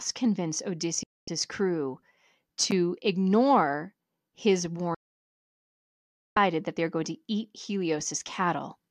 convinced Odysseus's crew to ignore his warnings, decided that they're going to eat Helios's cattle.